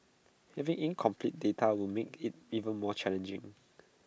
having incomplete data will make IT even more challenging